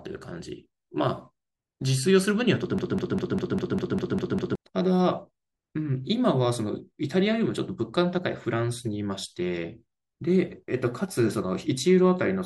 という感じ。まあ、自炊をする分にはとてただ、うん、今はそのイタリアよりもちょっと物価の高いフランスにいまして、で、えっと、かつ、その1ユーロあたりの